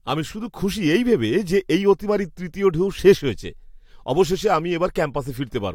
আমি শুধু খুশি এই ভেবে যে এই অতিমারীর তৃতীয় ঢেউ শেষ হয়েছে। অবশেষে আমি এবার ক্যাম্পাসে ফিরতে পারব।